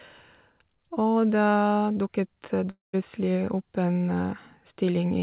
Og da dukket plutselig opp en stilling